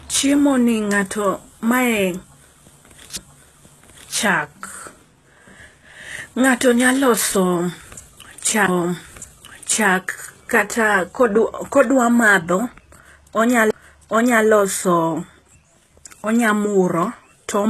Chiemo ni ng'ato mae chak. Ng'ato nya loso chak kata kod kodwa madho onya loso onya muro